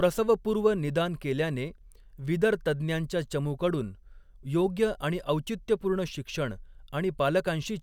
प्रसवपूर्व निदान केल्याने विदर तज्ञांच्या चमूकडून योग्य आणि औचित्यपूर्ण शिक्षण आणि पालकांशी